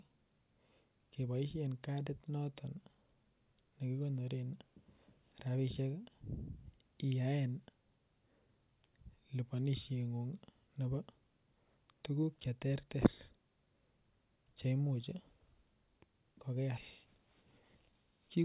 keboisien kadit noton ne kigonoren rabisiek iyaen liponishengung nebo tuguk Che terter ko keal ki